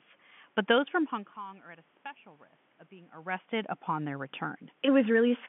but those from Hong Kong are at a special risk of being arrested upon their return. It was really